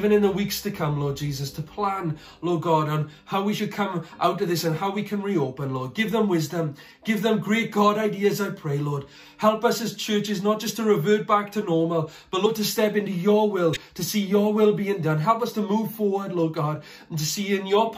even in the weeks to come, Lord Jesus, to plan, Lord God, on how we should come out of this and how we can reopen, Lord. Give them wisdom. Give them great God ideas, I pray, Lord. Help us as churches not just to revert back to normal, but Lord, to step into your will, to see your will being done. Help us to move forward, Lord God, and to see in your